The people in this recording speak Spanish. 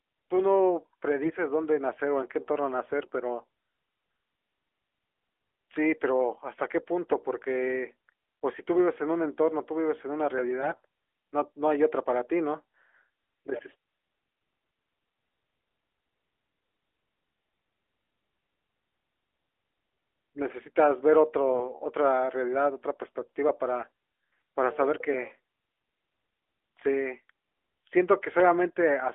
Tú no predices dónde nacer o en qué entorno nacer, pero sí, pero ¿hasta qué punto? Porque, pues si tú vives en un entorno, tú vives en una realidad, no, no hay otra para ti, ¿no? Neces- necesitas ver otro, otra realidad, otra perspectiva para, para saber que sí. Siento que solamente así